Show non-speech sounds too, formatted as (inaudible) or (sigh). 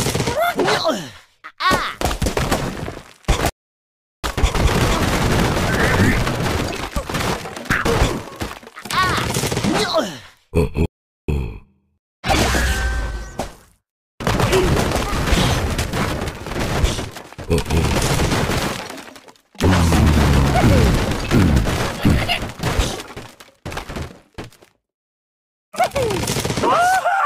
Uh-oh. Ah. Ah. (laughs) Mm-hmm.